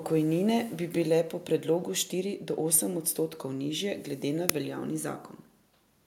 Pokojnine bi bile po predlogu štiri do osem odstotkov nižje glede na veljavni zakon.